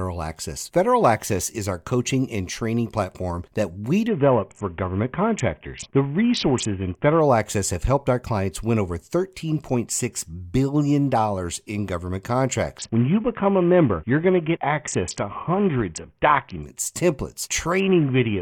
Federal Access. Federal Access is our coaching and training platform that we develop for government contractors. The resources in Federal Access have helped our clients win over $13.6 billion in government contracts. When you become a member, you're going to get access to hundreds of documents, templates, training videos,